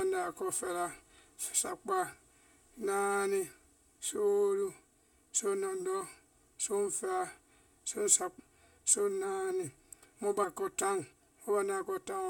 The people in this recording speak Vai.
akɔ fɛla, fi sakpá, náani, soolu, soŋlɔndɔ, soŋfɛla, soŋsakpá, soŋnáani, mɔbande akɔ taŋ, mɔbande akɔ